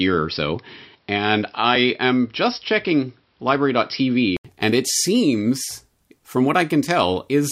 year or so, and I am just checking library.tv, and it seems. From what I can tell, is